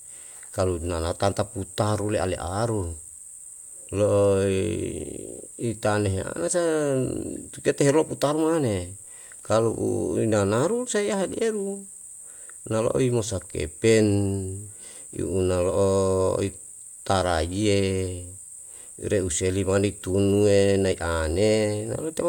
kalu nana tanta putaru le'e ale aru. Lo'o i itane heana sa ke tehelo putaru mane kalu u inanaru sai ahelielu? Nalo'oi me sakepen i uanalo'o itariye, reusalema ni tunuwe naikane namete